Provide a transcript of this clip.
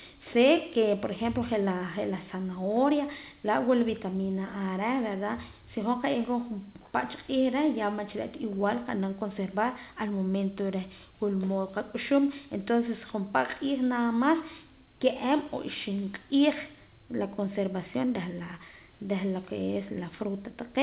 sé por ejemplo je' la zanahoria laa' wila vitamina a reh verda si hoj qaye'eem koon pa'cha q'iij reh ya man cha re' ta igual qa naam conservar al momento reh wula mood qak'uxuum entonce jun pa' q'iij nada más ka'ab' o ixib' q'iij la conservación reh la reh la lo que es la fruta taqee'